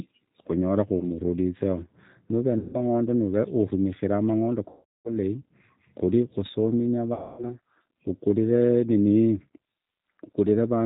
kunyore kumuturizaho, nure namang'ondo, nure uramikira mang'ondo vulai kuri kosominya kugurira orang lang